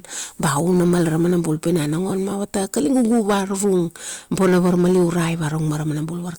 ba una mal ra mana bul puna nongon ma avata kaligugu varurung. Bona varmaliurai varurung ma ra ma na bul vartovo.